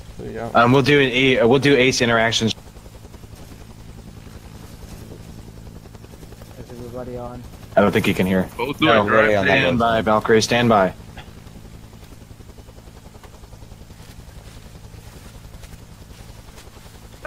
There you go. Um, we'll do an e uh, we'll do ACE interactions. Is everybody on? I don't think he can hear. Both no, right on stand by, Valkyrie, stand by.